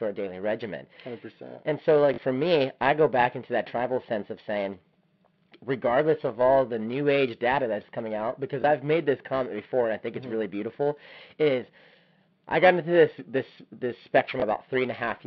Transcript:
our daily regimen. 100%. And so, like, for me, I go back into that tribal sense of saying, regardless of all the new age data that's coming out, because I've made this comment before and I think it's mm-hmm. really beautiful, is – I got into this this this spectrum about three and a half